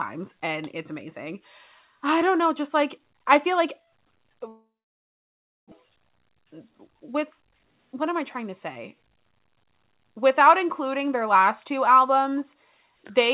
times and it's amazing. I don't know, just like I feel like with what am I trying to say? Without including their last two albums, they